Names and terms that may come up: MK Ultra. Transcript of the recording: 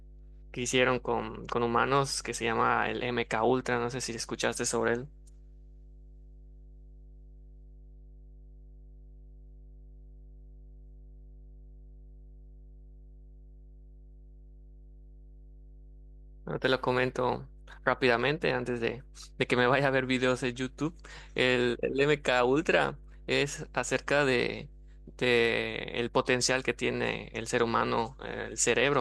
que hicieron con, con humanos que se llama el MK Ultra, no sé si escuchaste sobre él. Bueno, te lo comento rápidamente antes de, de que me vaya a ver videos de YouTube. El, el MK Ultra es acerca de, de el potencial que tiene el ser humano, eh, el cerebro